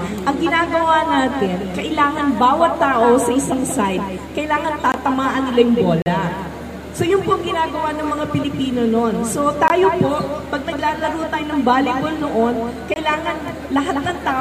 Ang ginagawa natin, kailangan bawat tao sa isang side, kailangan tatamaan nila yung bola. So yun po ginagawa ng mga Pilipino noon. So tayo po, pag naglalaro tayo ng volleyball noon, kailangan lahat ng tao